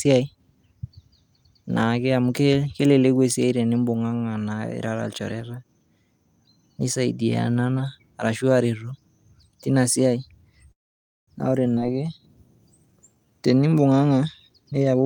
esiai naake amu keleleku esiai tenimbung'ang'a naa irara ilchoreta nisaidianana arashu areto tina siai naa ore naake tenimbung'ang'a niyauwu